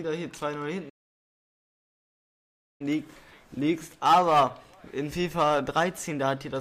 wieder hier 2-0 hinten liegst, liegst, aber in FIFA 13, da hat dir das